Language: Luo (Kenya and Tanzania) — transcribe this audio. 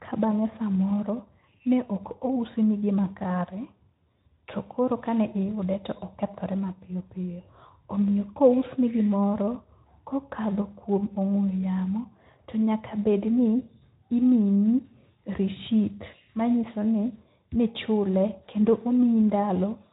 ka bang'e samoro ne ok ousni gimakare to koro ka ne iyude to okethore mapiyop piyo, omiyo kousni gimoro kokadho kuom ong'we yamo to nyaka bed ni imiyi rishit many'iso ni ichule kendo omiyi ndalo